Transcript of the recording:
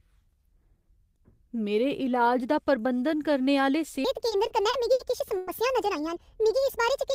मेरे इलाज दा प्रबंधन करने आह्‌ले सेह्त केंदर कन्नै मिगी किश समस्यां नजर आइयां न। मिगी इस बारे च किश खदशे